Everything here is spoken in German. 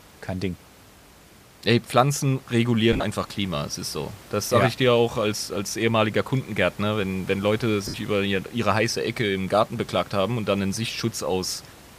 kein Ding. Ey, Pflanzen regulieren einfach Klima, es ist so. Das sage ja. ich dir auch als, als ehemaliger Kundengärtner, wenn, wenn Leute sich über ihre heiße Ecke im Garten beklagt haben und dann einen Sichtschutz aus